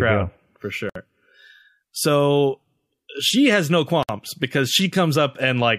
crowd for sure. So she has no qualms because she comes up and like